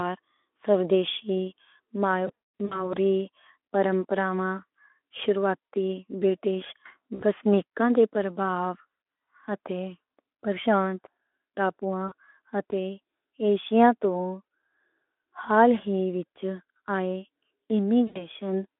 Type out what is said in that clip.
سودیشی ماؤری پرمپراں وچ شروعاتی برطانوی وسنیکاں دے پربھاو ہتھے۔ پیسیفک دوپاں اتے ایشیا توں حال ہی وچ آئے ہوئے امیگریشن